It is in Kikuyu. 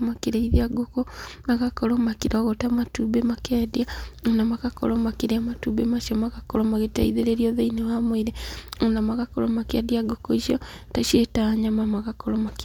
makĩrĩithia ngũkũ magakorwo makĩrogota matumbĩ makendia, ona magakorwo makĩrĩa matumbĩ macio magakorwo magĩteithĩrĩria thĩiniĩ wa mwĩrĩ, ona magakorwo makĩendia ngũkũ icio ciĩ ta nyama magakorwo